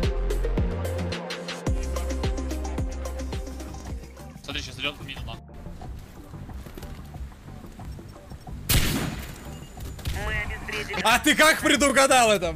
Смотри, сейчас идет мину на. А ты как предугадал это,